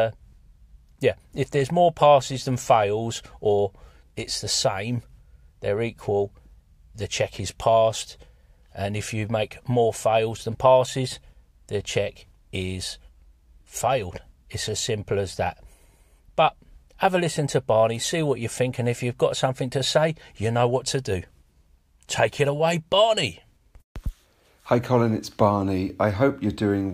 a yeah, if there's more passes than fails, or it's the same, they're equal, the check is passed. And if you make more fails than passes, the check is failed. It's as simple as that. But have a listen to Barney, see what you think, and if you've got something to say, you know what to do. Take it away, Barney. Hi, Colin, it's Barney. I hope you're doing